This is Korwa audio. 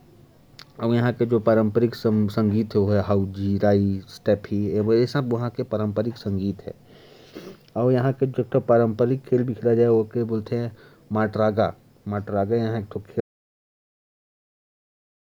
है। यहां का पारंपरिक संगीत राई है, और पारंपरिक खेल मात्रगा